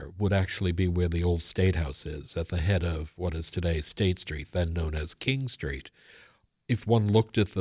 would actually be where the old State House is, at the head of what is today State Street, then known as King Street. If one looked at the